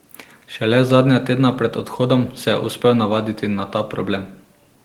Šele zadnja tedna pred odhodom se je uspel navaditi na ta problem.